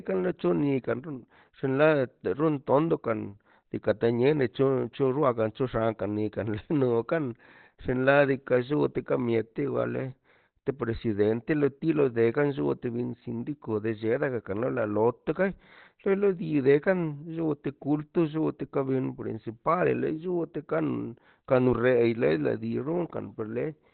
ka lo chonin ka rxu chunḻáa daa xuun tondokaꞌn nikate nie nichon choꞌ xoargan choxan kanikaꞌ lnokan shelnaꞌ dikaꞌ lluu tekaniete dika ḻe t presidente le pilo deka nlluu tebin sindiko de shlle gakan ḻa ḻa lo tokai shela di de kan llu te kulto llu te ka' ben principal el ele lluu tekan kano rei ḻe ledi run kano per ḻe